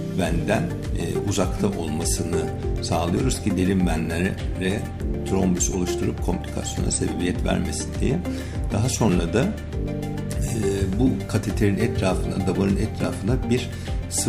benden uzakta olmasını sağlıyoruz ki derin benlere trombüs oluşturup komplikasyona sebebiyet vermesin diye. Daha sonra da bu kateterin etrafına, damarın etrafına bir sıvı